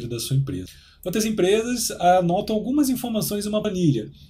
da sua empresa. Outras empresas anotam algumas informações em uma planilha.